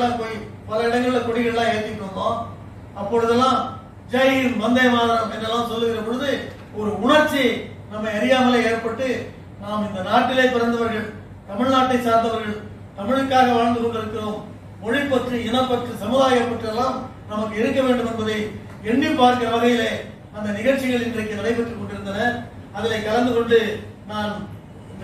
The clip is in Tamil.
எல்லாம் போய் பல இடங்களில் கொடிகள்லாம் ஏற்றிட்டு வந்தோம் அப்பொழுதெல்லாம் ஜெயின் வந்தே மாதரம் என்றெல்லாம் சொல்லுகிற பொழுது ஒரு உணர்ச்சி நம்ம அறியாமலே ஏற்பட்டு நாம் இந்த நாட்டிலே பிறந்தவர்கள் தமிழ்நாட்டை சார்ந்தவர்கள் தமிழுக்காக வாழ்ந்து கொண்டிருக்கிறோம் மொழி பற்றி இனப்பற்று சமுதாயம் பற்றெல்லாம் நமக்கு இருக்க வேண்டும் என்பதை எண்ணி பார்க்கிற வகையிலே அந்த நிகழ்ச்சிகள் இன்றைக்கு நடைபெற்றுக் கொண்டிருந்தன அதில் கலந்து கொண்டு நான் இந்த